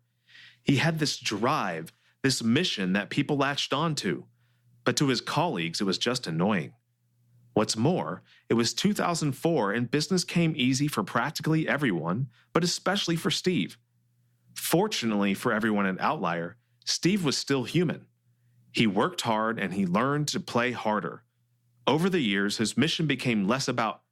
He had this drive, this mission that people latched onto. But to his colleagues, it was just annoying. What's more, it was 2004 and business came easy for practically everyone, but especially for Steve. Fortunately for everyone at Outlier, Steve was still human. He worked hard and he learned to play harder. Over the years, his mission became less about